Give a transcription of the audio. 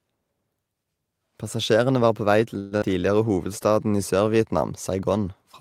Passasjerene var på vei til tidligere hovedstaten i Sør-Vietnam, Saigon,